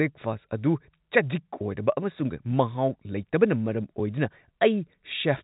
breakfast ꯑꯗꯨ ꯆꯖꯤꯛ ꯑꯣꯏꯔꯕ ꯑꯃꯁꯨꯡ ꯃꯍꯥꯎ ꯂꯩꯇꯕꯅ ꯃꯔꯝ ꯑꯣꯏꯗꯨꯅ ꯑꯩ ꯁꯦꯐ